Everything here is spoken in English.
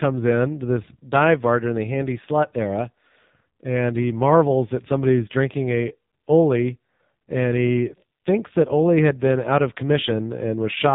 comes in to this dive bar during the handy slut era, and he marvels that somebody's drinking a Oly, and he thinks that Oly had been out of commission and was shocked